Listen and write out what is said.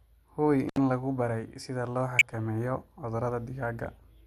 Hubi in lagu baray sida loo xakameeyo cudurrada digaagga.